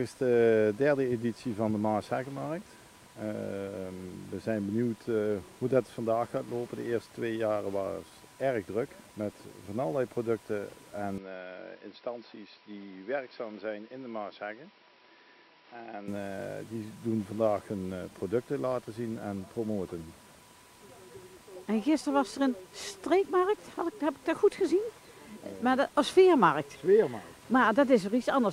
is de derde editie van de Maas Hekkenmarkt. Ehm, we zijn benieuwd eh, hoe dat vandaag gaat lopen. De eerste twee jaren was erg druk met van allerlei producten en eh, instanties die werkzaam zijn in de Maasheggen. En eh, die doen vandaag hun producten laten zien en promoten. En gisteren was er een streekmarkt, had ik, heb ik dat goed gezien? Maar dat, als veermarkt. Sfeermarkt. Maar dat is er iets anders.